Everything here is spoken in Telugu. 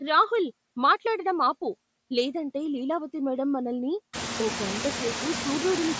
రాహుల్! మాట్లాడటం ఆపు, లేదంటే లీలావతి మేడమ్ మనల్ని ఓ గంట సేపు సూర్యుడిని